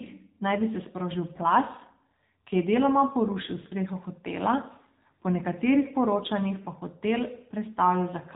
naj bi se sprožil plaz, ki je deloma porušil streho hotela, po nekaterih poročanjih pa hotel prestavil za